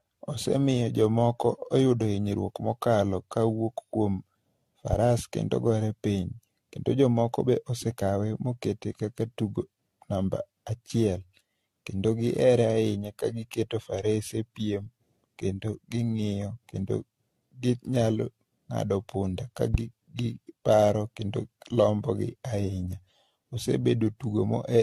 Osemiyo jomoko oyudo hinyruok mokalo ka wuok kuom faras kendo gore piny. Kendo jomoko be osekawe mokete kak tugo namba achiel. Kendo gihere ahinya ka giketo farese piem kendo ging'iyo, kendo ginyalo ng'ado punda ka giparo kendo lombogi ahinya. Osebedo tugo moher